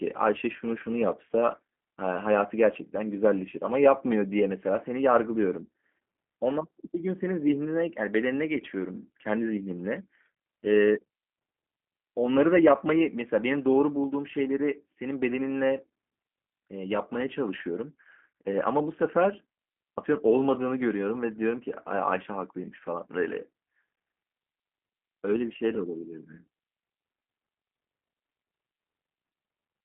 ki Ayşe şunu şunu yapsa ha- hayatı gerçekten güzelleşir ama yapmıyor diye mesela seni yargılıyorum. Ondan sonra bir gün senin zihnine yani bedenine geçiyorum kendi zihnimle. E, onları da yapmayı mesela benim doğru bulduğum şeyleri senin bedeninle e, yapmaya çalışıyorum. E, ama bu sefer atıyorum olmadığını görüyorum ve diyorum ki Ay Ayşe haklıymış falan böyle. Öyle bir şey de olabilir mi?